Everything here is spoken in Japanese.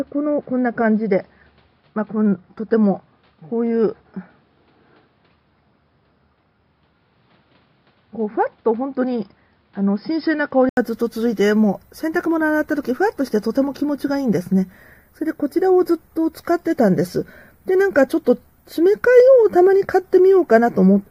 この、こんな感じで、まあ、こん、とても、こういうこう、ふわっと本当に、あの、新鮮な香りがずっと続いて、もう洗濯物洗った時、ふわっとしてとても気持ちがいいんですね。それでこちらをずっと使ってたんです。で、なんかちょっと詰め替えをたまに買ってみようかなと思っ